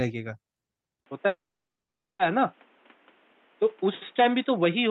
लगेगा होता है ना तो उस टाइम भी तो वही होगा ना अगर तुम्हारे सामने